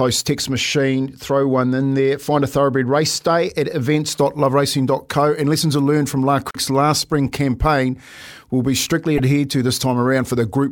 bedpost text machine. Throw one in there. Find a thoroughbred race day at events.loveracing.co. And lessons are learned from La Creek's last spring campaign will be strictly adhered to this time around for the Group